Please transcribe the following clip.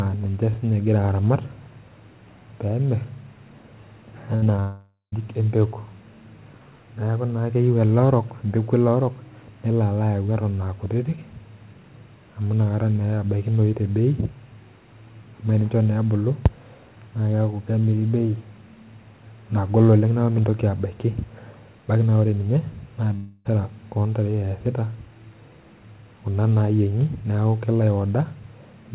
naa ninche sininye egira aramat peemirr enaa inkinejik empeku neeku naa keyieu ele orok empeku ele orok nelo alo ayau eton akutitik amu inakata naa ebaikinoi te bei amu enicho naa ebulu naa keeku kemiri bei nagol oleng naku mintoki abaiki ebaki naa ore ninye naa biashara ontare eyasita kuna nayieng'i neku kelo ae order